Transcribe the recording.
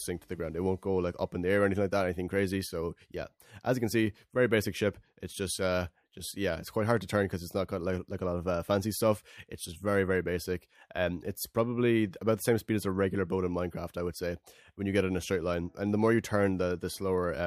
sink to the ground. It won't go like up in the air or anything like that, anything crazy. So yeah, as you can see, very basic ship. It's just uh, just yeah, it's quite hard to turn because it's not got like, like a lot of uh, fancy stuff. It's just very very basic. Um, it's probably about the same speed as a regular boat in Minecraft, I would say, when you get in a straight line. And the more you turn, the the slower